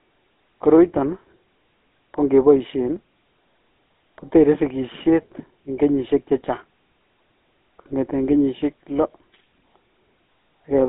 Koroiton[i] kongeboisien[i] kotere sikisiet eng kenyisiek chechang kongeten kenyisiek lo akeba